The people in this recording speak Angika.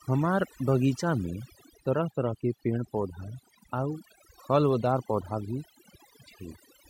हमार भगीचा में तरह तरह के पेण पौधा, आऊ फ़लवदार पौधा भी है।